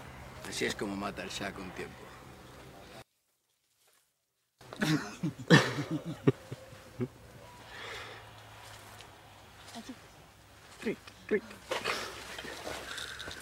Así es como mata el con tiempo.